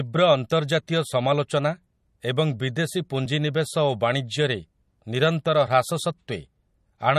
ତୀବ୍ର ଅନ୍ତର୍ଜାତୀୟ ସମାଲୋଚନା ଏବଂ ବିଦେଶୀ ପୁଞ୍ଜି ନିବେଶ ଓ ବାଣିଜ୍ୟରେ ନିରନ୍ତର ହ୍ରାସ ସତ୍ତ୍ୱେ,